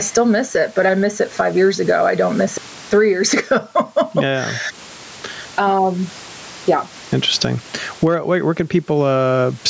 still miss it, but I miss it five years ago. I don't miss three years ago. yeah. Um, yeah. Interesting. Where, where can people uh,